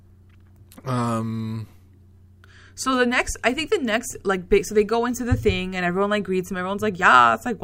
um so the next, I think the next, like, big, so they go into the thing and everyone like greets him. Everyone's like, yeah, it's like